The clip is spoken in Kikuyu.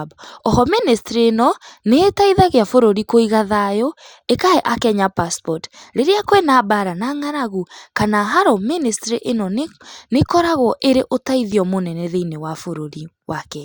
O ho ministry ĩno nĩ ĩteithagia kũiga thayũ, ĩkahe aKenya passport. Rĩrĩa kwĩna mbara na ng'aragu, kana haro, ministry ĩno nĩ ĩkoragwo ĩrĩ ũteithio mũnene thĩiniĩ wa bũrũri wa